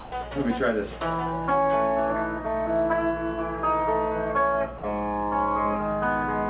let me try this.